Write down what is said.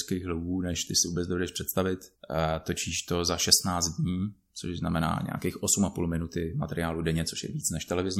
českých hlubů, než ty si vůbec dovedeš představit. točíš to za 16 dní, což znamená nějakých 8,5 minuty materiálu denně, což je víc než televizní